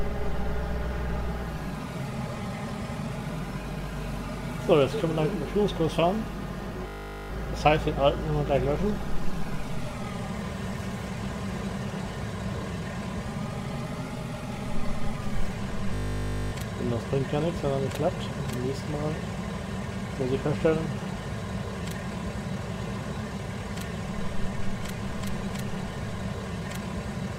So, jetzt können wir dann den Führungskurs fahren. Das heißt, den alten müssen wir gleich löschen. Und das bringt gar nichts, wenn er nicht klappt. Beim nächsten Mal muss ich feststellen.